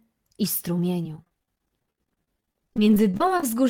i strumieniu. Między dwoma